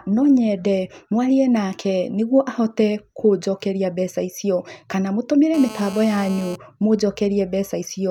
nonyende mwarie nake, nĩguo ahote kũnjokeria mbeca icio. Kana mũtũmĩre mĩtambo yanyu, mũnjokerie mbeca icio.